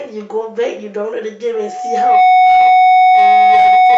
you go back you download the game and see how how and you will understand